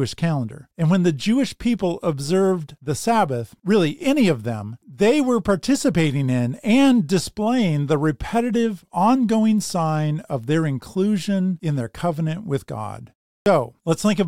calendar. And when the Jewish people observed the Sabbath, really any of them, they were participating in and displaying the repetitive, ongoing sign of their inclusion in their covenant with God. So let's think